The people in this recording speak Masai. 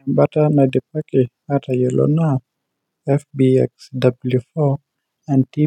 ebata naidipaki aatayiolo naa ;FBXW4 and